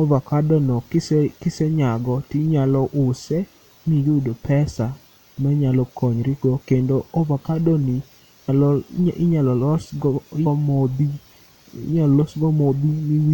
ovakadono kisenyago tinyalo use miyud pesa minyalo konyri go. Kendo ovakadoni inyalo losgo, losgo modhi